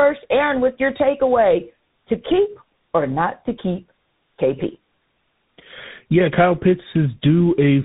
first, Aaron, with your takeaway to keep or not to keep KP. Yeah, Kyle Pitts is due a